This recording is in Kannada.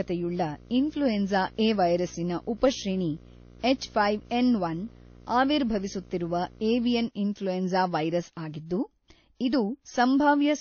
ಇನ್ಫ್ಲುಯೆನ್ಸ ಎ ವೈರಸ್ಸಿನ ಉಪಶ್ರೇಣಿ ಹೆಚ್‌೫ಎನ್‌೧ ಆವಿರ್ಭವಿಸುತ್ತಿರುವ ಏವಿಯನ್ ಇನ್ಫ್ಲುಯೆನ್ಸ ವೈರಸ್ ಆಗಿದ್ದು, ಇದು ಸಂಭಾವ್ಯ